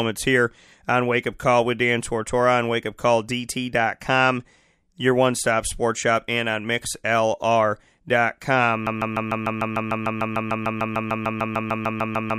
moments here on Wake Up Call with Dan Tortora on wakeupcalldt.com, your one stop sports shop, and on mixlr.com